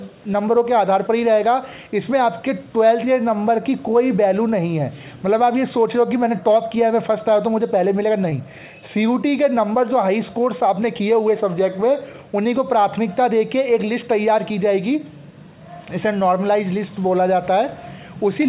नंबरों के आधार पर ही रहेगा इसमें आपके ट्वेल्थ ईयर नंबर की कोई वैल्यू नहीं है मतलब आप ये सोच रहे हो कि मैंने टॉप किया है मैं फर्स्ट आया तो मुझे पहले मिलेगा नहीं सी के नंबर जो हाई स्कोर्स आपने किए हुए सब्जेक्ट में उन्हीं को प्राथमिकता दे के एक लिस्ट तैयार की जाएगी इसे नॉर्मलाइज लिस्ट बोला जाता है उसी